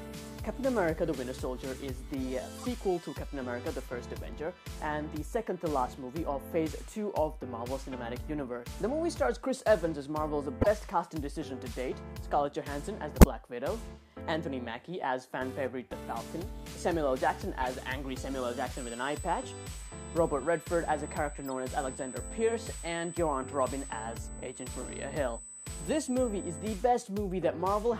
Captain America the Winter Soldier is the sequel to Captain America the First Avenger and the second to last movie of Phase 2 of the Marvel Cinematic Universe. The movie stars Chris Evans as Marvel's best casting decision to date, Scarlett Johansson as the Black Widow, Anthony Mackie as fan favorite The Falcon, Samuel L. Jackson as angry Samuel L. Jackson with an eye patch, Robert Redford as a character known as Alexander Pierce, and Aunt Robin as Agent Maria Hill. This movie is the best movie that Marvel